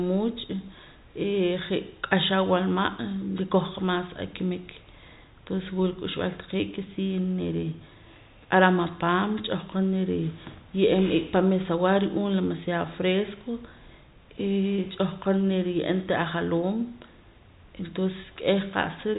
muuch' eh je' k'axa awalma' rikoj qa maas akimik tonces wula k'uxb'al taqee' ke si niri p'aram apaam ch'ahqom niri ye'eem rik'a pamis awah ru'uum la demaciodo fresco eh ch'ahqon niriye'eem te' ajaloom entonces k'eh qa'sa